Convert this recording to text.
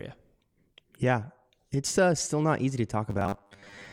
you. Yeah, it's uh, still not easy to talk about.